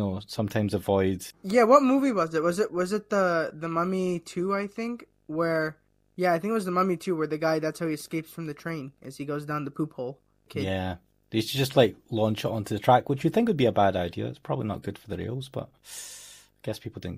know, sometimes avoid. Yeah, what movie was it? Was it was it the the Mummy Two? I think where yeah, I think it was the Mummy Two where the guy that's how he escapes from the train as he goes down the poop hole. Kid. Yeah, they should just like launch it onto the track, which you think would be a bad idea. It's probably not good for the rails, but I guess people didn't